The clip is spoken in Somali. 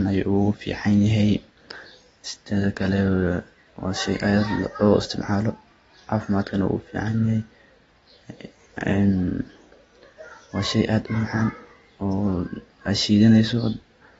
ayuu oogu fican yahay, teeda kale waa sheey aad loo isticmaalo, cafimaadka na wuu ufican yahay, ee waa sheey aad umacaan oo aad shidaneyso,